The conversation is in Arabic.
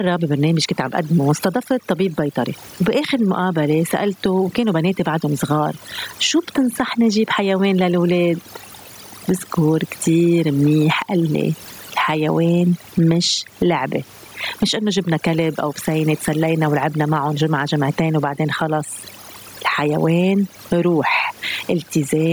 مرة ببرنامج كنت عم قدمه استضفت طبيب بيطري وبآخر المقابلة سألته وكانوا بناتي بعدهم صغار شو بتنصحني جيب حيوان للولاد؟ بذكر كتير منيح قال لي الحيوان مش لعبة مش إنه جبنا كلب أو بسينة تسلينا ولعبنا معهم جمعة جمعتين وبعدين خلص الحيوان روح التزام